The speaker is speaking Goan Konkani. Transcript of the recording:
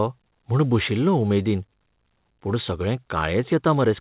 म्हूण बशिल्लों उमेदीन. पूण सगळें काळेंच येता मरे